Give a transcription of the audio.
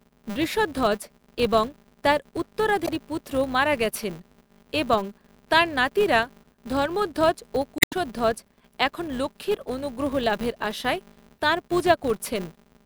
বৃষধ্বজ এবং তাঁর উত্তরাধিকারী পুত্রও মারা গেছেন এবং তাঁর নাতিরা, ধর্মধ্বজ ও কুশধ্বজ এখন লক্ষ্মীর অনুগ্রহ লাভের আশায় তাঁর পূজা করছেন।